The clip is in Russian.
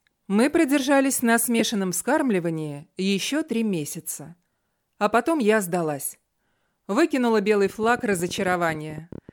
Мы продержались на смешанном вскармливании еще три месяца. А потом я сдалась. Выкинула белый флаг разочарования.